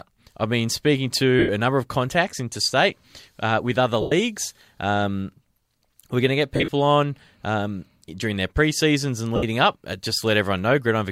I've been speaking to a number of contacts interstate uh, with other leagues. Um, we're going to get people on um, during their pre seasons and leading up. Uh, just to let everyone know, Gridiron